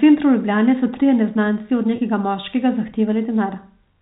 centru Ljubljane so trije neznanci od nekega moškega zahtevali denar.